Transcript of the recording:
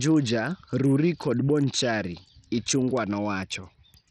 Juja, Rurii kod Bonchari," Ichung'wa nowacho.